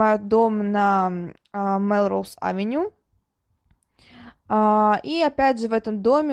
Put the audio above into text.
снимают дом на Мелроуз-авеню. А, и опять же в этом доме